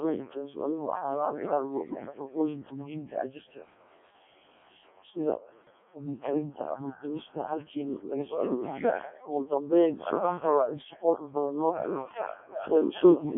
cuntooyinkaas waa in uu ahaadaa mid aan lumin nafaqooyinka muhiimka u ah jirka, sida uumi karinta ama dubista halkii laga shiili lahaa. Ugu dambayn, suxuunta waa in si qurux badan loo dhigo si ay u soo